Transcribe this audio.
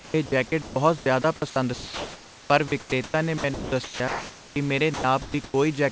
ਇਹ ਜੈਕੇਟ ਬਹੁਤ ਜ਼ਿਆਦਾ ਪਸੰਦ ਸੀ ਪਰ ਵਿਕਰੇਤਾ ਨੇ ਮੈਨੂੰ ਦੱਸਿਆ ਕਿ ਮੇਰੇ ਨਾਪ ਦੀ ਕੋਈ